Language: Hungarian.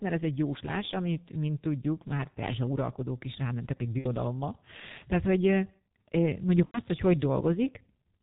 mert ez egy jóslás, amit, mint tudjuk, már perzsa uralkodók is rámentek egy birodalommal. Tehát, hogy mondjuk azt, hogy hogy dolgozik,